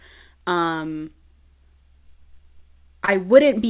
um i wouldn't